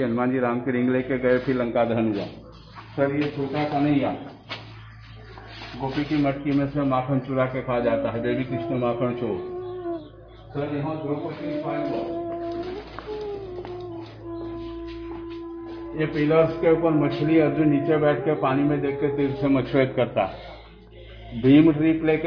हनुमान जी राम की रिंग लेके गए फिर लंका दहन हुआ सर ये छोटा का नहीं आता गोपी की मटकी में से माखन चुरा के खा जाता है देवी कृष्ण माखन चोर ये पिलर्स के ऊपर मछली अर्जुन नीचे बैठ के पानी में देख के तीर से मछुएत करता है भीम ट्री प्ले